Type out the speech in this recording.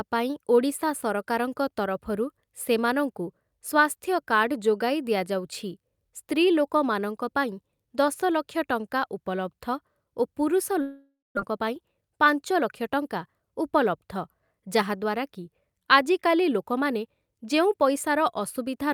ପାଇଁ ଓଡ଼ିଶା ସରକାରଙ୍କ ତରଫରୁ ସେମାନଙ୍କୁ ସ୍ୱାସ୍ଥ୍ୟ କାର୍ଡ଼୍ ଯୋଗାଇ ଦିଆଯାଉଛି । ସ୍ତ୍ରୀଲୋକମାନଙ୍କ ପାଇଁ ଦଶଲକ୍ଷ ଟଙ୍କା ଉପଲବ୍ଧ ଓ ପୁରୁଷ ଲୋକମାନଙ୍କ ପାଇଁ ପାଞ୍ଚଲକ୍ଷ ଟଙ୍କା ଉପଲବ୍ଧ, ଯାହାଦ୍ୱାରା କି ଆଜିକାଲି ଲୋକମାନେ ଯେଉଁ ପଇସାର ଅସୁବିଧାର